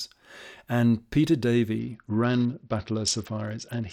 And Peter Davey ran Battler Safaris, and